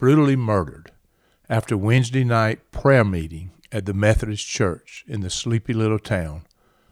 brutally murdered after Wednesday night prayer meeting at the Methodist Church in the sleepy little town